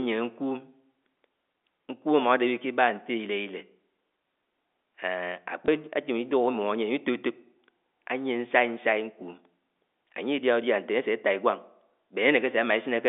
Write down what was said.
ãnyiene ñkuum, ñkúum, ñkuum amódé áwiluba ntete ileh-ileh ákpe jem imúm ámýe añye ánýe utóutóp, amýie ñsáiasái ñkúum, ánye ediaha údia ntete anye sé átá igúe, añeue ase ãmã isiné ké